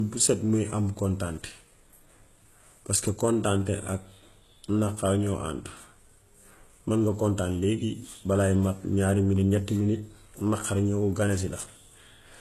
bu set muy am kontante paska kontante ak naqar ñoo ànd. Man nga kontaan léegi balaay mat ñaari minit ñetti minit naqar ñëw ganesi la.